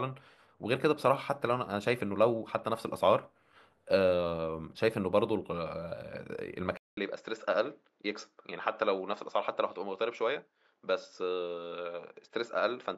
وغير كده بصراحه حتى لو انا أنا شايف انه لو حتى نفس الاسعار آه، شايف انه برضو الق- آه، المكان اللي يبقى ستريس اقل يكسب يعني حتى لو نفس الاسعار حتى لو هتبقى مغترب شويه بس آه، ستريس اقل فانت